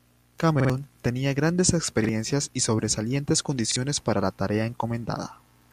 Cameron tenía gran experiencia y sobresalientes condiciones para la tarea encomendada.